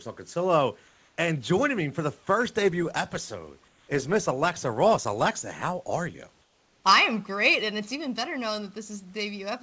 Cotillo, and joining me for the first debut episode is Miss Alexa Ross. Alexa, how are you? I am great, and it's even better knowing that this is the debut